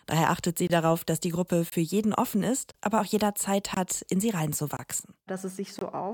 Daher achtet sie darauf, dass die Gruppe für jeden offen ist, aber auch jeder Zeit hat, in sie reinzuwachsen. Dass es sich so aufbaut,